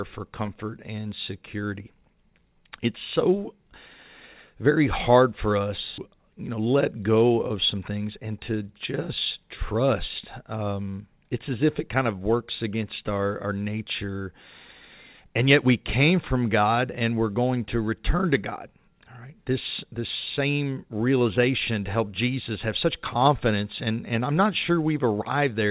for comfort and security it's so very hard for us you know let go of some things and to just trust um, it's as if it kind of works against our our nature and yet we came from God and we're going to return to God this this same realization to help Jesus have such confidence and and I'm not sure we've arrived